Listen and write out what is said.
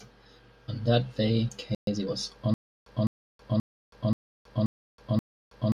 On that day, Casey was honored